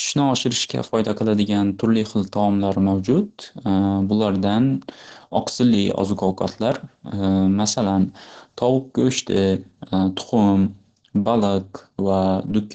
Kuchni oshirishga foyda qiladiga turli xil taomlar mavjud bulardan oqsilli oziq ovqatlar. Masal tovuq go'shti, tuxum, baliq va